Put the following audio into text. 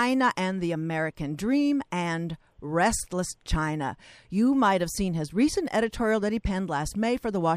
and the American Dream and Restless China. You might have seen his recent editorial that he penned last May for the